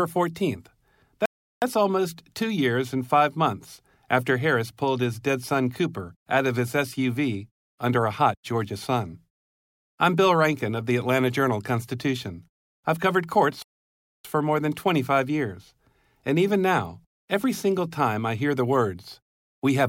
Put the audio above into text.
14th. That's almost two years and five months after Harris pulled his dead son Cooper out of his SUV under a hot Georgia sun. I'm Bill Rankin of the Atlanta Journal Constitution. I've covered courts for more than 25 years. And even now, Every single time I hear the words, we have